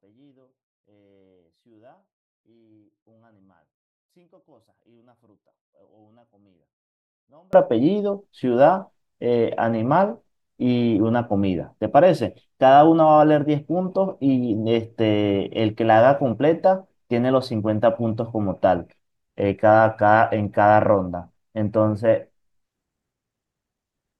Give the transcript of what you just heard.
apellido, eh, ciudad y un animal. Cinco cosas y una fruta o o una comida. Nombre, apellido, ciudad, eh, animal y una comida. ¿Te parece? Cada uno va a valer 10 puntos y este, el que la haga completa tiene los 50 puntos como tal, eh, cada, cada, en cada ronda. Entonces,